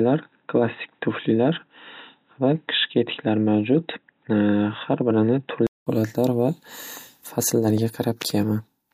klassik tuflilar va qishki etiklar mavjud. Xar birini turli holatlar va fasllarga qarab kiyaman.